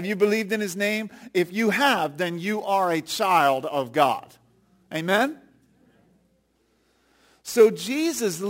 you believed in his name? If you have, then you are a child of God. Amen? So Jesus